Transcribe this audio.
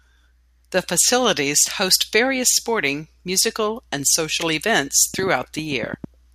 The facilities host various sporting, musical and social events throughout the year.